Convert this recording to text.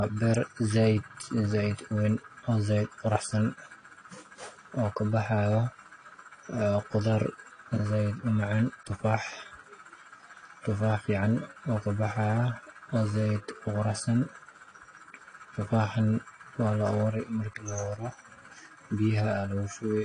Beertu si fiican bay u weyn tahay una qurux badan. Waxaa ka baxaya qudaar fiican oo macaan, tufaax fiicanna wuu baxayaa. Waa la abuuray, biyo ayaa lagu